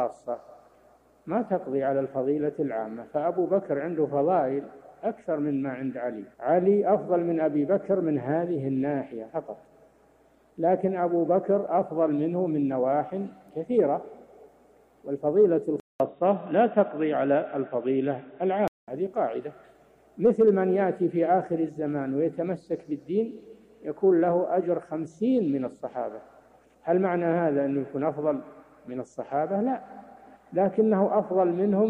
الخاصة ما تقضي على الفضيلة العامة فأبو بكر عنده فضائل أكثر مما عند علي علي أفضل من أبي بكر من هذه الناحية فقط لكن أبو بكر أفضل منه من نواح كثيرة والفضيلة الخاصة لا تقضي على الفضيلة العامة هذه قاعدة مثل من يأتي في آخر الزمان ويتمسك بالدين يكون له أجر خمسين من الصحابة هل معنى هذا أنه يكون أفضل من الصحابة لا لكنه أفضل منهم